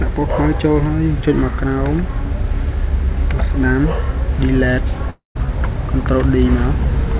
ាក់ពណ៌ខ្មៅចូលហើយចុចមកក្រោមស្ដាំ delete control D មកឥ